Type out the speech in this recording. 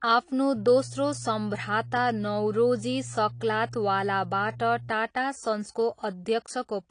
आफ्नो दोस्रो सम्भ्राता नौरोजी सक्लातवालाबाट टाटा सन्सको अध्यक्षको